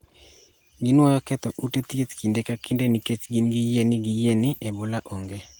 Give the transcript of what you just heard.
ginuoyo ketho ute thieth kinde ka kinde nikech gin gi yie ni giyie ni Ebola onge